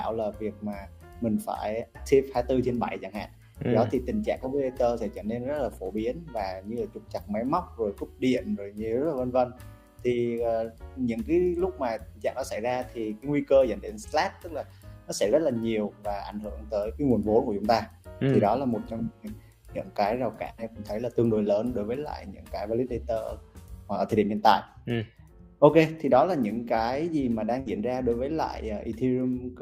bảo là việc mà mình phải active 24 trên 7 chẳng hạn ừ. đó thì tình trạng copywriter sẽ trở nên rất là phổ biến và như là trục chặt máy móc rồi cúp điện rồi nhiều rất là vân vân thì uh, những cái lúc mà dạng nó xảy ra thì cái nguy cơ dẫn đến slack tức là nó sẽ rất là nhiều và ảnh hưởng tới cái nguồn vốn của chúng ta ừ. thì đó là một trong những, cái rào cản em cũng thấy là tương đối lớn đối với lại những cái validator ở thời điểm hiện tại ừ. ok thì đó là những cái gì mà đang diễn ra đối với lại ờ, ethereum